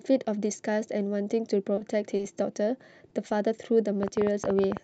fit of disgust and wanting to protect his daughter the father threw the materials away